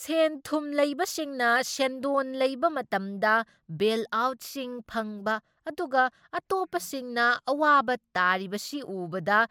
ꯁꯦꯟꯊꯨꯝ ꯂꯩꯕꯁꯤꯡꯅ ꯁꯦꯟꯗꯣꯟ ꯂꯩꯕ ꯃꯇꯝꯗ ꯕꯦꯜꯑꯥꯎꯠꯁꯤꯡ ꯐꯪꯕ ꯑꯗꯨꯒ ꯑꯇꯣꯞꯄꯁꯤꯡꯅ ꯑꯋꯥꯕ ꯇꯥꯔꯤꯕꯁꯤ ꯎꯕꯗ